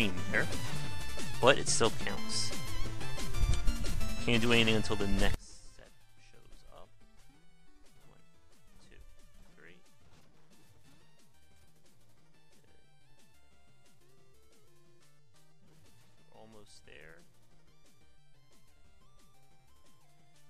here, but it still counts. Can't do anything until the next set shows up. One, two. We're almost there.